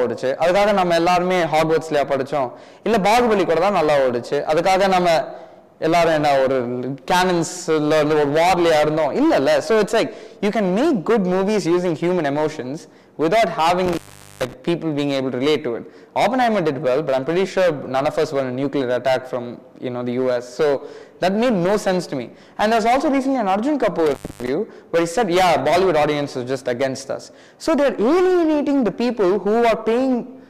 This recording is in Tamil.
ஓடுச்சு அதுக்காக நம்ம எல்லாருமே ஹார்ட்வர்ட்ஸ்லையா படித்தோம் இல்லை பாகுபலி கூட தான் நல்லா ஓடுச்சு அதுக்காக நம்ம எல்லாரும் என்ன ஒரு கேனன்ஸ்ல இருந்து ஒரு வார்லயா இருந்தோம் இல்லைல்ல so it's like you can make good movies using human emotions without having like people being able to relate to it. Oppenheimer did well, but I'm pretty sure none of us were in a nuclear attack from you know the U.S. So that made no sense to me. And there's also recently an Arjun Kapoor interview where he said, "Yeah, Bollywood audience is just against us." So they're alienating the people who are paying